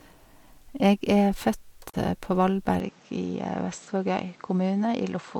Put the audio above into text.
Jeg er født på Valberg i Vestvågøy kommune i